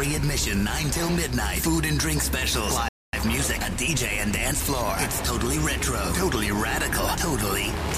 Free admission, 9 till midnight. Food and drink specials, live music, a DJ and dance floor. It's totally retro, totally radical, totally